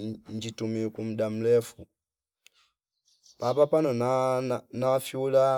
injitu miuku kuu mda mrefu paapa pano naana nafyula